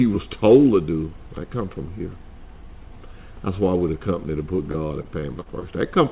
was told to do. That come from here. That's why we're the company to put God and family first. That come